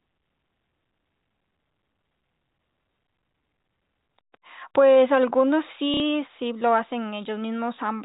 Pues algunos sí, sí lo hacen ellos mismos